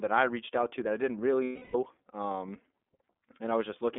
that I reached out to that I didn't really know. Um, and I was just looking